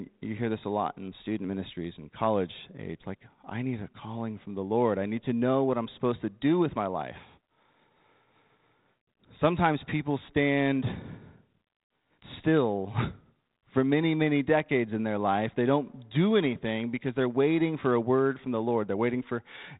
you hear this a lot in student ministries and college age. Like, I need a calling from the Lord. I need to know what I'm supposed to do with my life. Sometimes people stand still for many, many decades in their life. They don't do anything because they're waiting for a word from the Lord. They're waiting for